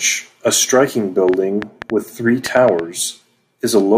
a striking building with three towers, is a